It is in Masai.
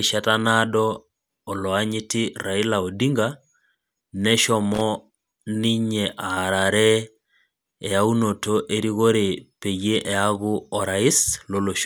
erishata naaddo oloyanyiti Raila Odinga, neshomo ninye aarare eyaunoto erikore peyie eaku orais loloshho